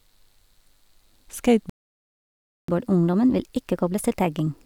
Skateboard-ungdommen vil ikke kobles til tagging.